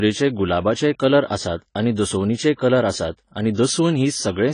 तरेचे गुलाबाचेय कलर आसात आनी दसवतीचेय कलर आसात आनी दसवन ही सगळे